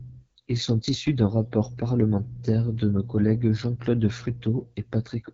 Ils sont issus d’un rapport parlementaire de nos collègues Jean-Claude Fruteau et Patrick